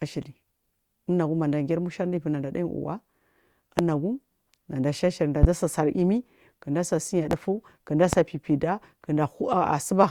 sha shili nagum naɗa giri mushaarda ivu ɗu khiwhi unagum naɗa shashile gasa yami kuɗa sa sunya ɗufu sa fipiɗa ɗa suba